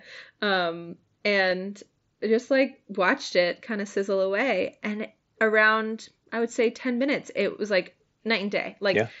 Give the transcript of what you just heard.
um and just like watched it kind of sizzle away and around i would say 10 minutes it was like night and day like yeah.